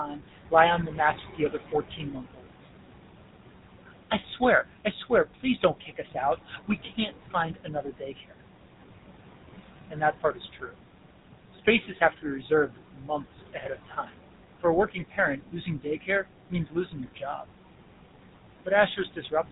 time, lie on the mats with the other 14 month olds. I swear, I swear, please don't kick us out. We can't find another daycare. And that part is true. Spaces have to be reserved months ahead of time. For a working parent, losing daycare means losing your job. But Asher's disruptive.